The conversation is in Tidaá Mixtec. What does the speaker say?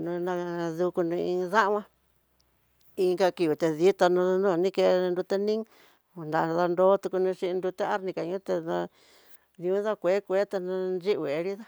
ndá nrukuno iin dama, inka kio ti ditá no nonike nrutenin, kudananró tukono xhín nrute arnika ñoo te da'a di'ó no kue kue té ningue erida.